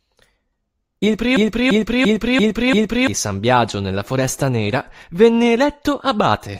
Il Priore di San Biagio nella Foresta Nera venne eletto abate.